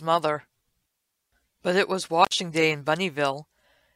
mother. But it was washing day in Bunnyville.